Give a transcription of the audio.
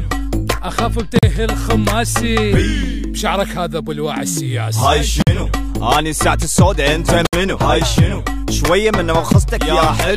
اخاف بتهل الخماسي بشعرك هذا ابو الوعي السياسي هاي شنو اني ساعة السوداء انت منو هاي شنو شوية من رخصتك يا حلو